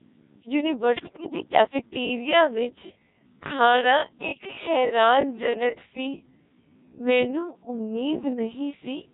University ਦੇ cafeteria ਵਿੱਚ ਖਾਣਾ ਇੱਕ ਹੈਰਾਨਜਨਕ ਸੀ। ਮੈਨੂੰ ਉਮੀਦ ਨਹੀਂ ਸੀ